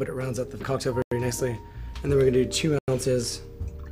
but it rounds out the cocktail very nicely. And then we're gonna do two ounces